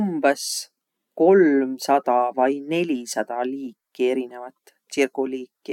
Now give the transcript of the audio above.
umbõs kolmsada vai nelisada liiki erinevat tsirguliiki.